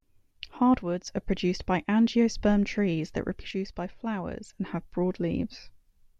Hardwoods are produced by angiosperm trees that reproduce by flowers, and have broad leaves.